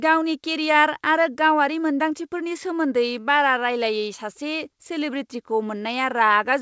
गावनि केरियार आरो गावारि मोन्दांथिफोरनि सोमोन्दै बारा रायलायै सासे सेलेब्रिटीखौ मोननाया रागा